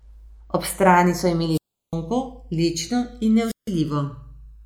Ob strani so imeli sponko, lično in nevsiljivo.